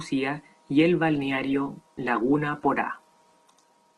Lucía y el balneario "Laguna Porá".